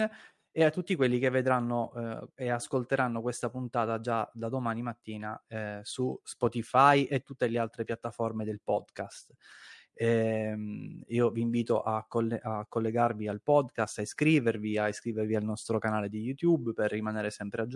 e a tutti quelli che vedranno eh, e ascolteranno questa puntata già da domani mattina eh, su Spotify e tutte le altre piattaforme del podcast. Ehm, io vi invito a, coll- a, collegarvi al podcast, a iscrivervi, a iscrivervi al nostro canale di YouTube per rimanere sempre